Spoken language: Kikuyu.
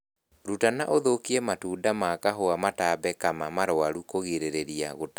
Ruta na ũthũkie matunda ma kahũa matambe kama marwaru kũgirĩria